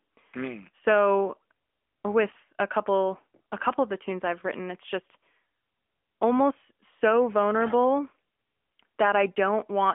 Mm. So, with a couple, a couple of the tunes I've written, it's just almost so vulnerable that I don't want